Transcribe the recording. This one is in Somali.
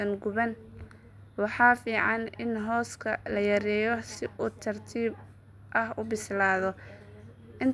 guban. Waxaa fiican in hooska la yareeyo si uu si tartiib ah u bislaado. Inta